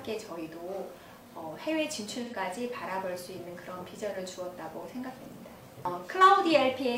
저희도 어, 해외 진출까지 바라볼 수 있는 그런 비전을 주었다고 생각됩니다. 어, 클라우드 ERP의